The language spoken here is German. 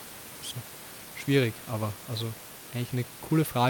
so. Schwierig, aber also eigentlich eine coole Frage,